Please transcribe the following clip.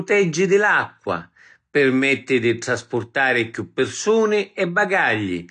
pruteggi di l’acqua. Pirmetti di traspurtari chiù pirsuni e bagagli.